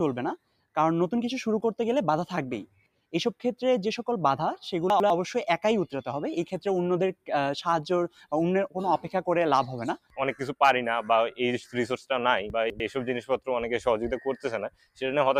চলবে না কারণ নতুন কিছু শুরু করতে গেলে বাধা থাকবেই এসব ক্ষেত্রে যে সকল বাধা সেগুলো অবশ্যই একাই উতরাতে হবে এই ক্ষেত্রে অন্যদের সাহায্য অন্যের কোনো অপেক্ষা করে লাভ হবে না অনেক কিছু পারি না বা এই রিসোর্সটা নাই বা এসব জিনিসপত্র অনেকে সহযোগিতা করতেছে না সেটা নিয়ে হতাশ